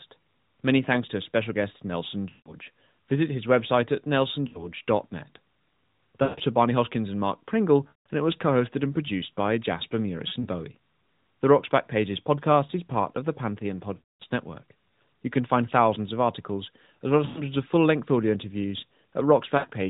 Many thanks to special guest Nelson George. Visit his website at nelsongeorge.net. The are Barney Hoskyns and Mark Pringle, and it was co hosted and produced by Jasper Muris and Bowie. The Rock's Back Pages podcast is part of the Pantheon Podcast Network. You can find thousands of articles, as well as hundreds of full length audio interviews, at